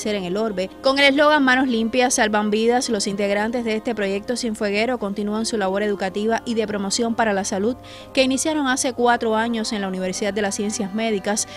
en el Orbe. Con el eslogan Manos limpias salvan vidas, los integrantes de este proyecto cienfueguero continúan su labor educativa y de promoción para la salud que iniciaron hace cuatro años en la Universidad de las Ciencias Médicas